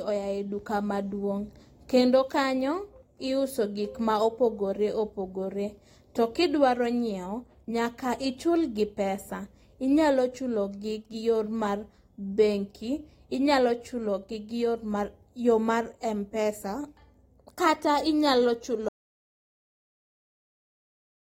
oyae duka maduong'. Kendo kanyo iuso gik ma opogore opogore. To kidwaro nyiewo nyaka ichul gi pesa . Inyalo chulo gi gi yor mar benki , inyalo chulo gi gi yor mar, yo mar mpesa, kata inyalo chulo